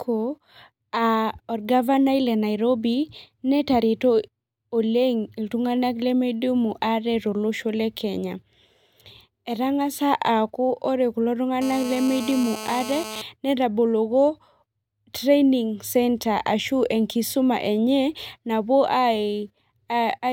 orgavanani le Nairobi netareto oleng iltung'anak lemeidimu ate tolosho le kenya etang'asa aaku ore kulo tung'anak lemeidimu ate netaboloko training center ashuu enkisuma enye napuo airorie